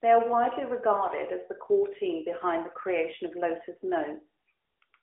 They are widely regarded as the core team behind the creation of Lotus Notes.